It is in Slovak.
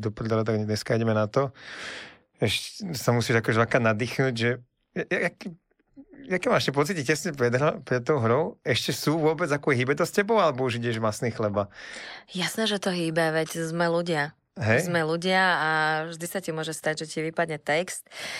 do prdele, tak dneska ideme na to. Ešte sa musíš akože dvakrát nadýchnuť, že jak, jaké máš tie pocity tesne pred, pred tou hrou? Ešte sú vôbec, ako hýbe to s tebou, alebo už ideš masný chleba? Jasné, že to hýbe, veď sme ľudia. Hej. Sme ľudia a vždy sa ti môže stať, že ti vypadne text.